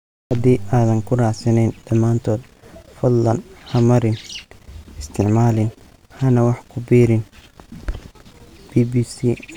Haddii aadan ku raacsanayn dhamaantood fadlan ha marin, isticmaalin hana wax ku biirin